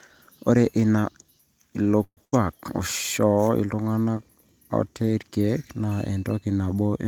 ore ina ilokuaak oisho iltung'anak ote irkeek na entoki nabo